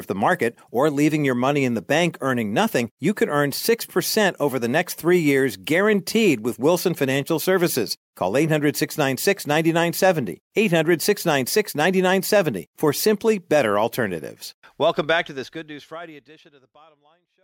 of the market or leaving your money in the bank earning nothing, you can earn 6% over the next three years guaranteed with Wilson Financial Services. Call 800 696 9970. 800 696 9970 for simply better alternatives. Welcome back to this Good News Friday edition of the Bottom Line Show.